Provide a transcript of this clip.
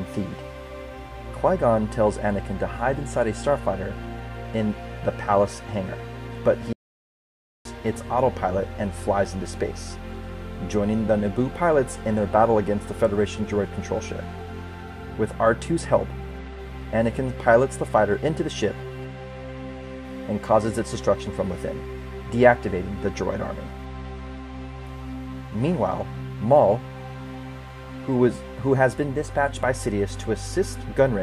Theed. Qui-Gon tells Anakin to hide inside a starfighter in the palace hangar, but he its autopilot and flies into space, joining the Naboo pilots in their battle against the Federation droid control ship. With R2's help, Anakin pilots the fighter into the ship and causes its destruction from within, deactivating the droid army. Meanwhile, Maul who, was, who has been dispatched by Sidious to assist Gunray,